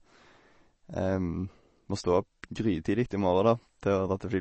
Må stå opp grytidlig i morgen, da, til å dra til